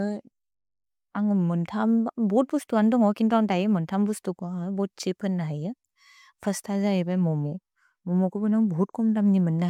अन्ग् मोन्तम्, बोत् बुस्तु अन्दो न्गो किन्तन्गु दैअ, मोन्तम् बुस्तु को अन्ग् बोत् छेपन् न है। फिर्स्त जहे बए मोमो, मोमो को बोनो बोत् को मोन्तम् नि मोन्त